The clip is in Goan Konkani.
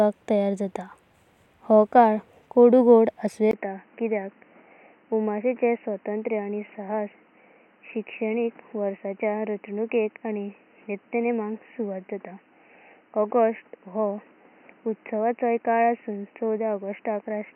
तायर जाताता। हो काल काडू-गोडा असु येता। काराण उमानशेचें स्वातंत्र्य आनी साहसा शिक्षणिका वर्षाच्या राचनुकेका आनी नित्यनिमक सवता दीता। उमानशेची उष्णताय सोपली तरी ऑगस्ट हो अजूनया भायल्य कर्यावलिन खातीर